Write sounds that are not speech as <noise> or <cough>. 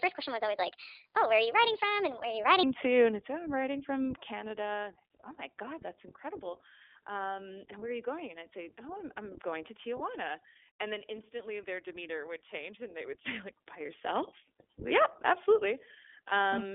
first question was always like, oh, where are you writing from? And where are you writing to? And it's, oh, I'm writing from Canada. And I said, oh my God, that's incredible. Um, and where are you going? And I'd say, oh, I'm, I'm going to Tijuana. And then instantly their demeanor would change and they would <laughs> say like, by yourself? Yeah, absolutely. Um,